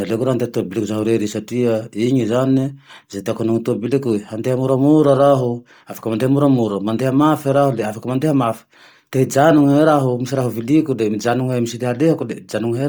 aleoko raha mandeha toamabily rery satria iny zane e ze teako hanoa tomabiliko, mandeha moramora raho afake mandeha moramora, mandeha mafy raho afay mandeha mafy, te hijanone raho misy raha ho vilikole mijanone he, misy halehako le mijanony he